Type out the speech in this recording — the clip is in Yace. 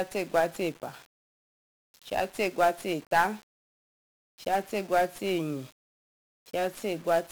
ishieatchiegu-atsiepa, ishieatchegu-atsieta, ishieatchegu-atsein yi, ishieatchegu-atserio,